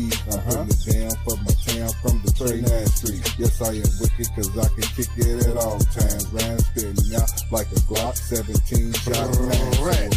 B. I'm uh-huh. it down for my town from the train ass street. Yes, I am wicked, cause I can kick it at all times. Round spitting out like a Glock 17 shot. Right